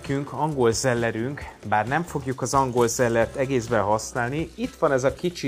nekünk angol zellerünk, bár nem fogjuk az angol zellert egészben használni. Itt van ez a kicsi